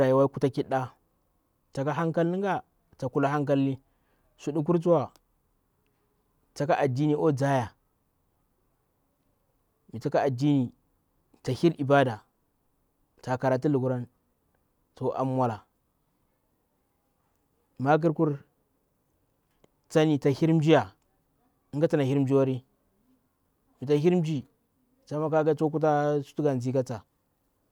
rayuwa kutakinɗa tsaka halkan nniga ta kula hankalli sudukur tsuwa tsaka addini kwa tsaya, mi taga addini mata hir ibada, ta karatu lukuran to an mwala, makr kur tsaniya hir mmsjiiya ninga tsana hir mmsjii wari, mmi mi tahir mmisjii kaga tsakwa sutu ga ndzi katsa